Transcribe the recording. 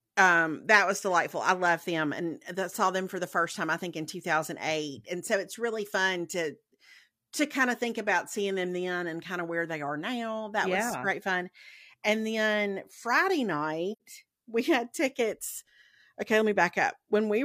um, that was delightful. I love them, and that saw them for the first time I think in 2008, and so it's really fun to to kind of think about seeing them then and kind of where they are now. That yeah. was great fun. And then Friday night we had tickets. Okay, let me back up. When we